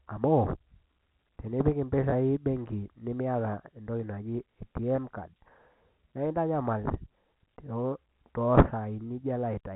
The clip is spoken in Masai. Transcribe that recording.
amu, tenipik impisai embenki nimiata entoki naji ATM card, naa kintanyamal too isaai nijo ilo